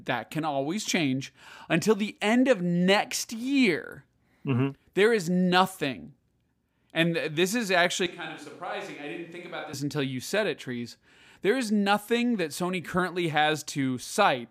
that can always change, until the end of next year. Mm-hmm. There is nothing. And this is actually kind of surprising. I didn't think about this until you said it, Trees. There is nothing that Sony currently has to cite.